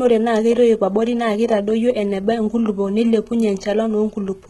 naa keitoip abori naa keitadoyio eneba inkulupuok neilepunye enchalan oo nkulupuok